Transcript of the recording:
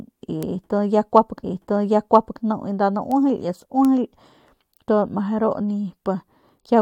y ya kuapik nu nda nauijily ya nda sauijily tu meje ru kiung